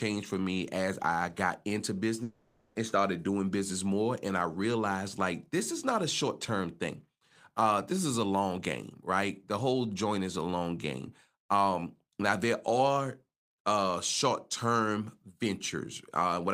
changed for me as I got into business and started doing business more. And I realized like this is not a short term thing. Uh, this is a long game, right? The whole joint is a long game. Um, now, there are uh, short term ventures. Uh, what